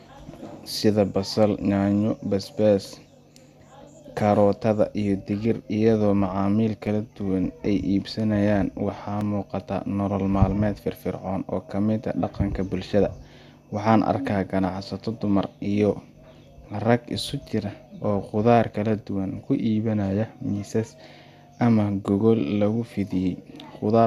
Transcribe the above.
sida basal, yaanyo, basbaas, kabeebey, karootada, iyo digir, iyadoo macaamiil kala duwan ay iibsanayaan, waxaa muuqata nolol maalmeed firfircoon oo ka mid ah dhaqanka bulshada. Waxaan arkaa ganacsato dumar iyo rag isugu jira oo khudaar kala duwan ku iibinaya miisas ama gogol lagu fidiyay. Khudaar